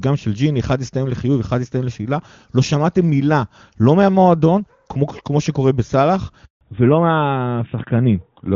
וגם של ג'יני, אחד הסתיים לחיוב, אחד הסתיים לשאלה, לא שמעתם מילה, לא מהמועדון, כמו, כמו שקורה בסאלח, ולא מהשחקנים.